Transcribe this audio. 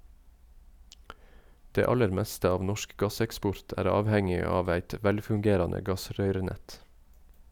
Det aller meste av norsk gasseksport er avhengig av eit velfungerande gassrøyrnett.